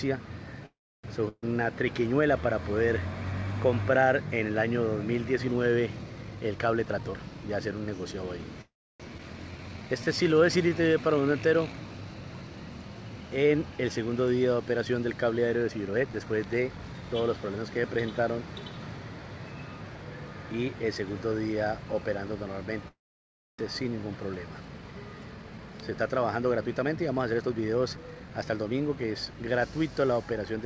eso fue una triquiñuela para poder comprar en el año 2019 el cable tractor y hacer un negocio ahí. Este sí lo es para un entero en el segundo día de operación del cable aéreo de Siloé después de todos los problemas que se presentaron y el segundo día operando normalmente sin ningún problema. Se está trabajando gratuitamente y vamos a hacer estos videos hasta el domingo que es gratuito la operación